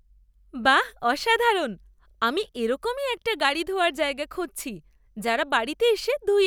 বাহ অসাধারণ! আমি এরকমই একটা গাড়ি ধোয়ার জায়গা খুঁজছি যারা বাড়িতে এসে ধুইয়ে